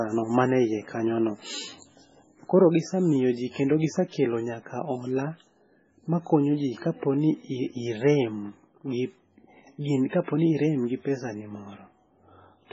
maneyie kanyono. Koro gisemiyo ji kendo gisekelo nyaka ola makonyo ji kaponi irem gi pesa ni moro